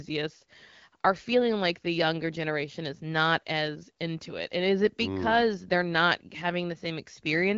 enthusiasts are feeling like the younger generation is not as into it. And is it because mm. they're not having the same experiences